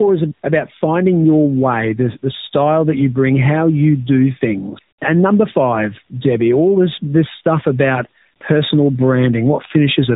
four is about about finding your way, the, the style that you bring, how you do things. And number five, Debbie, all this, this stuff about personal branding, what finishes it